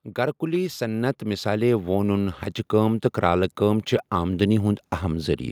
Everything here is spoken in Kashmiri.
گھركٗلی صنعت مِثالے ، وونٗن ، ہچہِ كٲ م تہٕ كرالہٕ كٲم چھِ آمدنی ہٗند اہم ذرِیعہ۔